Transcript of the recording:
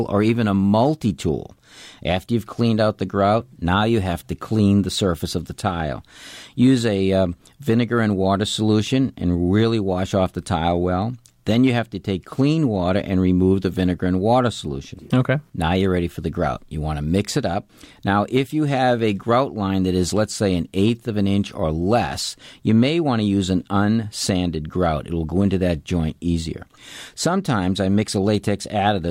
or even a multi tool. After you've cleaned out the grout, now you have to clean the surface of the tile. Use a uh, vinegar and water solution and really wash off the tile well. Then you have to take clean water and remove the vinegar and water solution. Okay. Now you're ready for the grout. You want to mix it up. Now, if you have a grout line that is, let's say, an eighth of an inch or less, you may want to use an unsanded grout. It will go into that joint easier. Sometimes I mix a latex additive